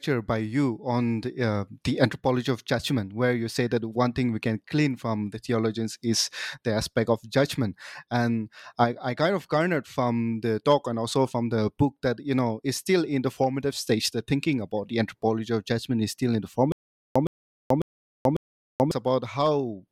lecture by you on the, uh, the anthropology of judgment, where you say that one thing we can clean from the theologians is the aspect of judgment. And I, I kind of garnered from the talk and also from the book that, you know, is still in the formative stage. The thinking about the anthropology of judgment is still in the formative about how